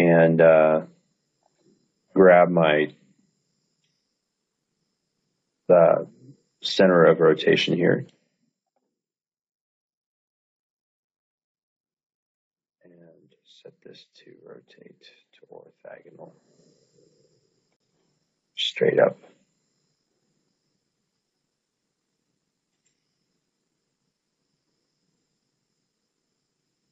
and uh, grab my the uh, center of rotation here and set this to rotate to orthogonal straight up.